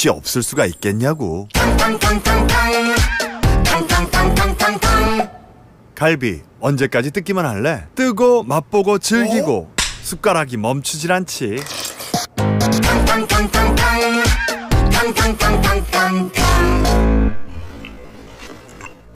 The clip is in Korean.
없을 수가 있겠냐고 갈비 언제까지 뜯기만 할래? 뜨고 맛보고 즐기고 숟가락이 멈추질 않지